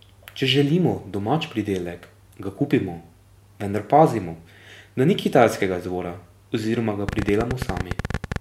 Če želimo domač pridelek, ga kupimo, vendar pazimo, da ni kitajskega izvora, oziroma ga pridelamo sami.